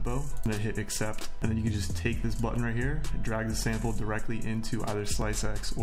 and then hit accept. And then you can just take this button right here, drag the sample directly into either SliceX